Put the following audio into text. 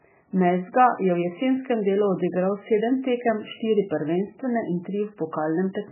Mezga je v jesenskem delu odigral sedem tekem, štiri prvenstvene in tri v pokalnem